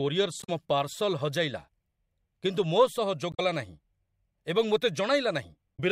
courier ମୋ parcel ହଜାଇଲା, କିନ୍ତୁ ମୋ ସହ କଲା ନାହିଁ ଏବଂ ମୋତେ ଜଣାଇଲା ନାହିଁ,